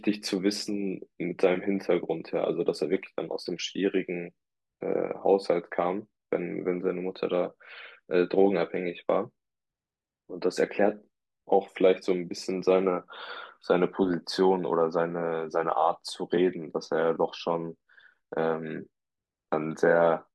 zu wissen mit seinem Hintergrund her, also dass er wirklich dann aus dem schwierigen äh, Haushalt kam, wenn, wenn seine Mutter da äh, drogenabhängig war. Und das erklärt auch vielleicht so ein bisschen seine, seine Position oder seine, seine Art zu reden, dass er doch schon ähm, dann sehr,